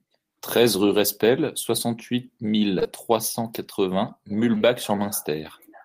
treize rue Respel, soixante-huit mille trois cent quatre-vingts Muhlbach-sur-Munster